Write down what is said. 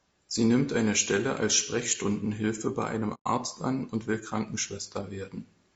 Sie nimmt eine Stelle als Sprechstundenhilfe bei einem Arzt an und will Krankenschwester werden.